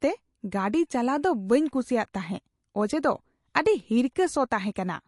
ᱜᱟᱹᱰᱤ ᱪᱟᱞᱟᱣ ᱫᱚ ᱵᱟᱹᱧ ᱠᱩᱥᱤᱭᱟᱜ ᱛᱟᱦᱮᱸ ᱚᱡᱮᱫᱚ ᱟᱹᱰᱤ ᱦᱤᱨᱠᱟᱹ ᱥᱚ ᱛᱟᱦᱮᱸ ᱠᱟᱱᱟ ᱾